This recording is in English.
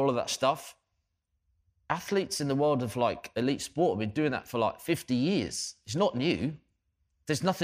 all of that stuff. Athletes in the world of like elite sport have been doing that for like 50 years. It's not new. There's nothing